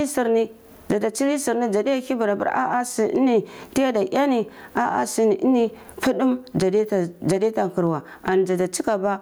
sur ni dza ta tsili sur ni dza diya ta hivir apir ah ah su ini tiyada e ni ah ah suni ini pudum zadiya ta kar weh anzata chigaba